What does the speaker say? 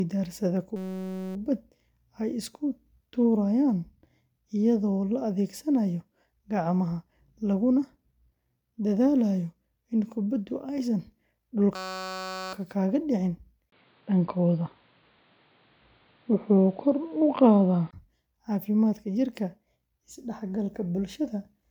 is-weydaarsada kubbad ay isku tuurayaan iyadoo la adeegsanayo gacmaha, laguna dadaalayo in kubbadu aysan dhulka kaga dhicin dhankooda; wuxuu kor u qaadaa caafimaadka jirka, is-dhexgalka bulshada,